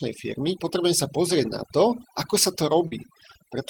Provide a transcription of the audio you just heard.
firmy, potrebujem sa pozrieť na to, ako sa to robí. Pretože